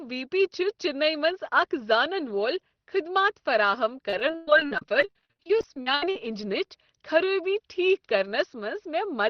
V. پی چھ چنئیی منٛز اکھ زانن وول خدمات فراہم کرن وول نفر یس میانہ انجنٕچ خرٲبی ٹھیک کرنس منٛز مےٚ